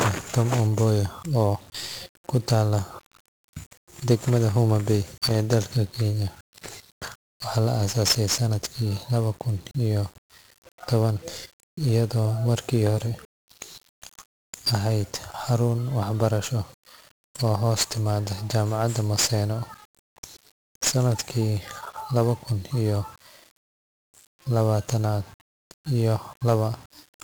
Tom Mboya, oo ku taalla degmada Homa Bay ee dalka Kenya, waxaa la aasaasay sanadkii laba kun iyo toban, iyadoo markii hore ahayd xarun waxbarasho oo hoos timaadda Jaamacadda Maseno. Sanadkii laba kun iyo labaatan iyo laba,